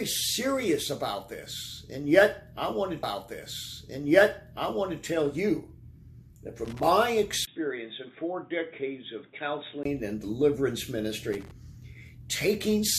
serious about this. And yet, I want to tell you that from my experience in four decades of counseling and deliverance ministry, taking